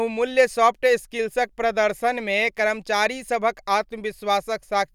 बहुमूल्य सॉफ्ट स्किल्सक प्रदर्शनमे कर्मचारीसभक आत्मविश्वासक साक्षी